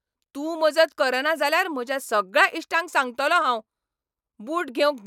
तूं मजत करना जाल्यार म्हज्या सगळ्या इश्टांक सांगतलों हांव, बूट घेवंक